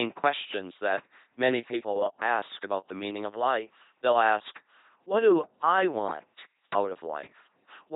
questions that many people will ask about the meaning of life. They'll ask, What do I want out of life?